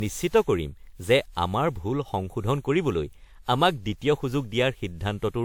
নিশ্চিত কৰিম যে আমাৰ ভুল সংশোধন কৰিবলৈ আমাক দ্বিতীয় সুযোগ দিয়াৰ সিদ্ধান্তটোৰ